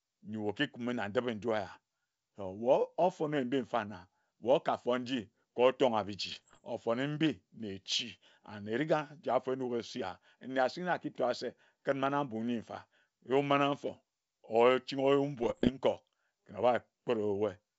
nyi wae okikumi na ndipe-nju eya owor ofone mbi mfana wae oka fon nji ka otonga biji ofone mbi na echi and eriga jia afor enoge esia nne asik na akitaa se kin mana mbu nyi mfa yuk mana afor ochin ayuk mbor nkor kene oba kpiri wae